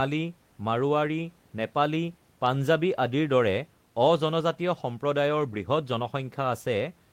মাৰোৱাৰী, নেপালী, পাঞ্জাৱী আদিৰ দৰে অ-জনজাতীয় সম্প্ৰদায়ৰ বৃহৎ জনসংখ্যা আছে